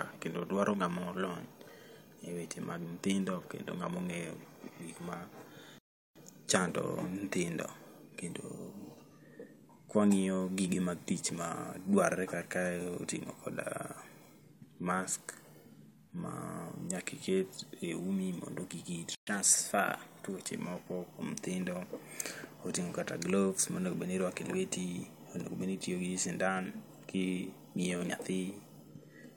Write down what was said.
kendo dwaro ng'amo lony e weche mag nthindo kendo ng'amoong'eyo gik ma chando nthindo kendo kwang'iyo gige mag tich madwarre ka oting'o koda mask ma nyaka iket e umi mondo kik i transfer tuoche moko kuom nthindo. Otingo' kata gloves monego bedni irwako e lweti, onego bedni itiyo gi sindan kimiyo nyathi